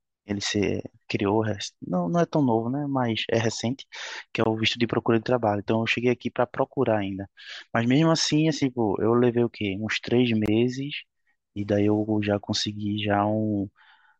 ele se criou, rec- não, não é tão novo, né, mas é recente, que é o visto de procura de trabalho. Então eu cheguei aqui para procurar ainda. Mas mesmo assim, assim, pô, eu levei o quê? Uns três meses e daí eu já consegui já um,